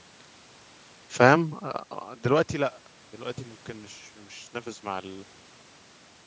فاهم آه، دلوقتي لا دلوقتي ممكن مش مش نافس مع ال...